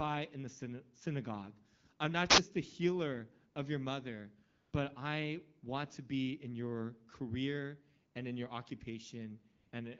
in the synagogue, I'm not just the healer of your mother, but I want to be in your career and in your occupation and in